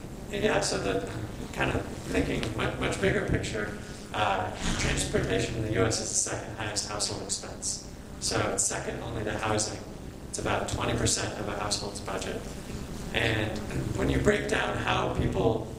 Yeah, so the kind of thinking much, much bigger picture, uh, transportation in the US is the second highest household expense. So it's second only to housing. It's about 20% of a household's budget. And when you break down how people